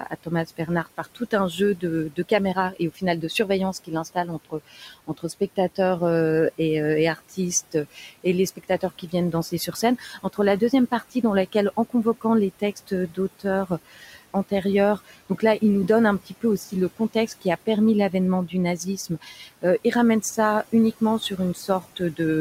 à, Thomas Bernard par tout un jeu de, de caméras et au final de surveillance qu'il installe entre entre spectateurs et, et, artistes et les spectateurs qui viennent danser sur scène, entre la deuxième partie dans laquelle en convoquant les textes d'auteurs antérieurs, donc là il nous donne un petit peu aussi le contexte qui a permis l'avènement du nazisme. Euh, il ramène ça uniquement sur une sorte de,